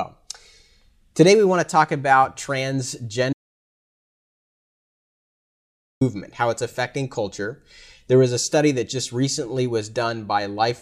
well today we want to talk about transgender movement how it's affecting culture there was a study that just recently was done by lifeway